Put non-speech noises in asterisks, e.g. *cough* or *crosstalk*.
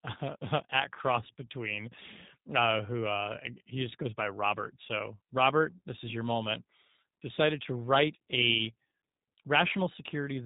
*laughs* at cross between, uh, who uh, he just goes by Robert. So, Robert, this is your moment. Decided to write a Rational Security